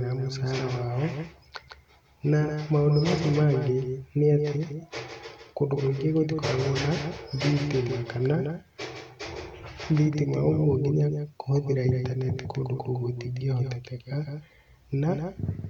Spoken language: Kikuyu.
mũcara wao. Na maũndũ macio mangĩ nĩ atĩ kũndũ kũingĩ gũtikoragwo na thitima, kana thitima, ũguo ona nginya kũhũthĩra intaneti kũndũ kũu gũtingĩhoteteka. Na